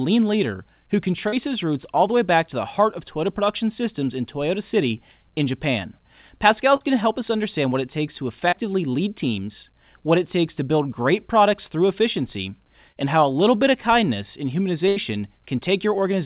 lean leader who can trace his roots all the way back to the heart of Toyota production systems in Toyota City in Japan. Pascal is going to help us understand what it takes to effectively lead teams, what it takes to build great products through efficiency, and how a little bit of kindness and humanization can take your organization